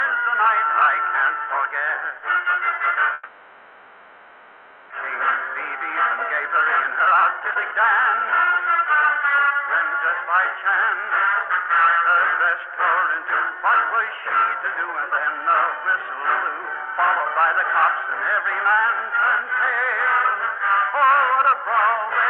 easily in her artistic dance. When just by chance, the dress tore into what was she to do? And then the whistle blew, followed by the cops, and every man turned pale. Oh, what a Broadway